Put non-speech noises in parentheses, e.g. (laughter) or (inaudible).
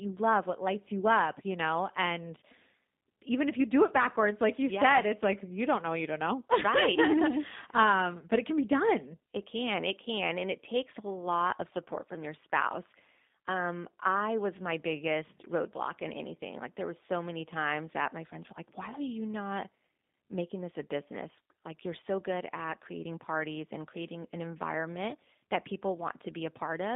you love, what lights you up, you know, and even if you do it backwards, like you yeah. said, it's like you don't know, you don't know. Right. (laughs) um, but it can be done. It can, it can. And it takes a lot of support from your spouse. Um, I was my biggest roadblock in anything. Like there was so many times that my friends were like, why are you not – making this a business. Like you're so good at creating parties and creating an environment that people want to be a part of.